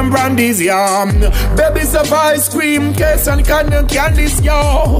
brandies, yeah. Babies of ice cream, cakes and candy candies, yo.